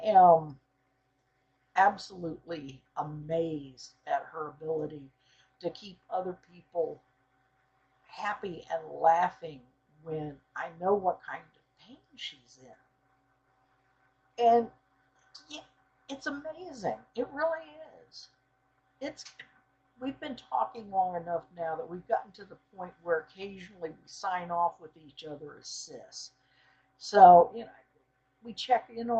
am absolutely amazed at her ability to keep other people happy and laughing when I know what kind of pain she's in. And it's amazing. It really is. It's we've been talking long enough now that we've gotten to the point where occasionally we sign off with each other as sis. So, you know, we check in on